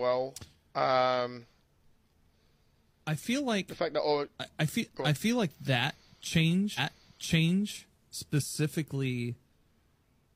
well. Um, I feel like the fact that all, I, I feel I feel like that change specifically